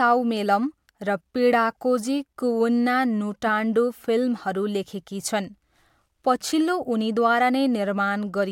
उल्सावमेलम र पिडाकोझी कुवुन्ना नुटान्डू फिल्महरू लेखेकी छन्, पछिल्लो उनीद्वारा नै निर्माण